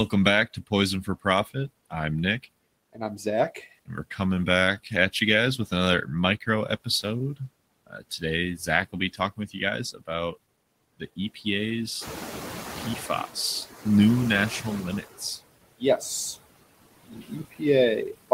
Welcome back to Poisoned for Profit. I'm Nic. And I'm Zach. And we're coming back at you guys with another micro episode. Uh, today, Zach will be talking with you guys about the EPA's PFAS, new national limits. Yes. The EPA